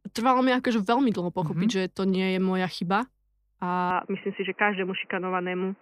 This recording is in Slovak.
Trvalo mi akože veľmi dlho mhm. pochopiť, mm-hmm. že to nie je moja chyba a myslím si, že každému šikanovanému